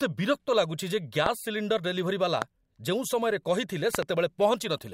ବିରକ୍ତ ଲାଗୁଛି ଯେ ଗ୍ୟାସ ସିଲିଣ୍ଡର୍ ଡେଲିଭରିବାଲା ଯେଉଁ ସମୟରେ କହିଥିଲେ ସେତେବେଳେ ପହଞ୍ଚିନଥିଲେ।